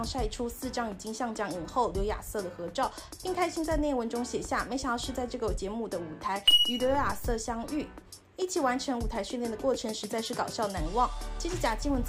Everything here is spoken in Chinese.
晒出四张与金像奖影后刘雅瑟的合照，并开心在内文中写下：“没想到是在这个节目的舞台与刘雅瑟相遇。”一起完成舞台训练的过程实在是搞笑难忘。接着贾静雯